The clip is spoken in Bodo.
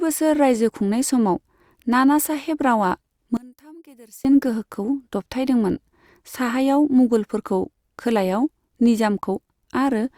बोसोर राइजो खुंनाय समाव, नानासाहेब रावआ मोनथाम गेदेरसिन गोहोखौ दबथायदोंमोन साहायाव मुगलफोरखौ, खोलायाव निजामखौ आरो